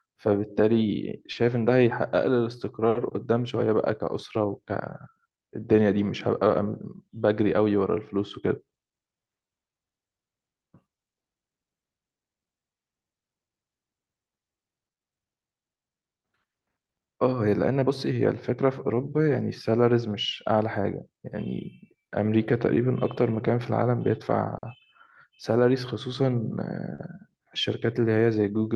فبالتالي شايف ان ده هيحقق لي الاستقرار قدام شويه بقى كأسره وك الدنيا دي مش هبقى بجري قوي ورا الفلوس وكده اه هي لان بصي هي الفكره في اوروبا يعني السالاريز مش اعلى حاجه يعني امريكا تقريبا اكتر مكان في العالم بيدفع سالاريز خصوصا آه، الشركات اللي هي زي جوجل